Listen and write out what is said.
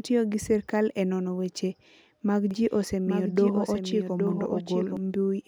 tiyo gi sirkal e nono weche mag ji osemiyo Doho ochiko mondo ogol mbui